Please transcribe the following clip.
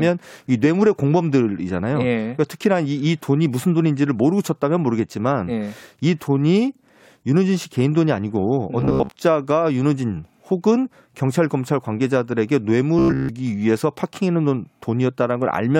예. 이 뇌물의 공범들이잖아요. 예. 그러니까 특히나 이, 이 돈이 무슨 돈인지를 모르고 쳤다면 모르겠지만 예. 이 돈이 윤호진 씨 개인 돈이 아니고 어느 음. 업자가 윤호진 혹은 경찰 검찰 관계자들에게 뇌물을 주기 위해서 파킹해 놓은 돈이었다라는 걸 알면서도